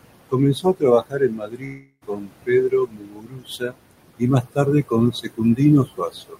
Comenzó a trabajar en Madrid con Pedro Muguruza y más tarde con Secundino Zuazo.